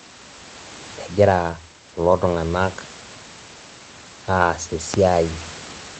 egira kulo tunganak aas esiai